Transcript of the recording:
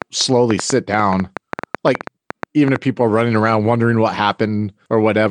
slowly sit down, like even if people are running around wondering what happened or whatever.